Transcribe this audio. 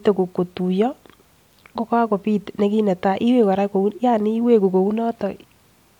kotuyo kokakopit nekinetai kou yani iweki kou noton